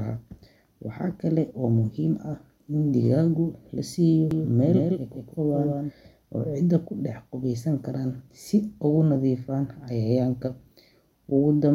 Waxa kale oo muhiim ah in digaagga la siiyo meel ay ku qubaan oo ciidda ku dhex qubeysan karaan si ay uga nadiifaan cayayaanka. Ugu